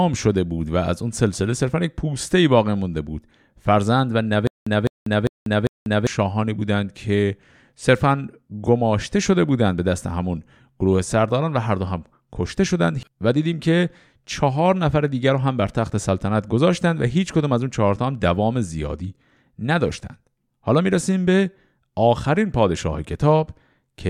شده بود و از اون سلسله صرفا یک پوسته ای باقی مونده بود فرزند و نوه شاهانی بودند که صرفا گماشته شده بودند به دست همون گروه سرداران و هر دو هم کشته شدند و دیدیم که چهار نفر دیگر رو هم بر تخت سلطنت گذاشتند و هیچ کدوم از اون چهارتا هم دوام زیادی نداشتند حالا میرسیم به آخرین پادشاه کتاب